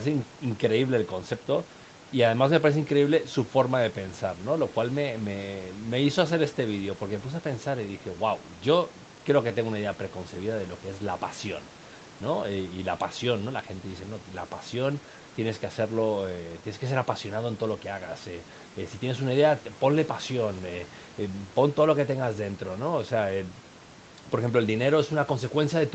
parece increíble el concepto y además me parece increíble su forma de pensar, ¿no? Lo cual me, me, me hizo hacer este vídeo porque me puse a pensar y dije, wow, yo creo que tengo una idea preconcebida de lo que es la pasión. ¿no? Eh, y la pasión, ¿no? La gente dice, no, la pasión tienes que hacerlo, eh, tienes que ser apasionado en todo lo que hagas. si tienes una idea, ponle pasión, pon todo lo que tengas dentro, ¿no? O sea, por ejemplo, el dinero es una consecuencia de